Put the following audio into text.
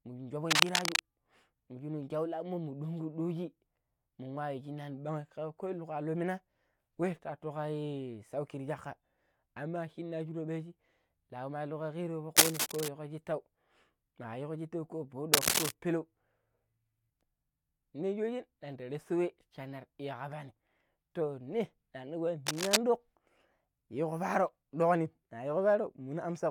mun shooVon shira, ju munu shinu shau lau mu ɗunƙu ɗooji mun mun nwa yu shinaani banghi kekko ko illuƙua lu mina ɗoi ta nwattu ƙa sauki ti caƙƙa aman shinoju ta ɓaaji lau ma illuko ƙeero we fok kuni ko yiiko shitau bu dok ko pelau ne shoojen nin ndan resso web shin na ta kaVaani to ne nanabu ninya anɗoƙ yiiƙo paaro ɗokni munu Ligno ɗok